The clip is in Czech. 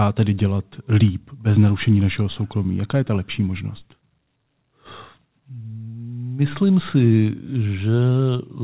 tedy dělat líp bez narušení našeho soukromí? Jaká je ta lepší možnost? Myslím si, že